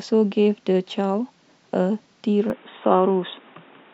also gave the child a thesaurus